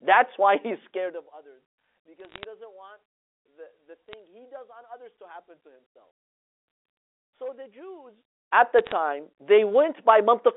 That's why he's scared of others, because he doesn't want the, the thing he does on others to happen to himself. So the Jews at the time, they went by mantiq